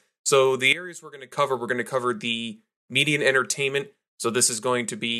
So, the areas we're going to cover, we're going to cover the media and entertainment. So, this is going to be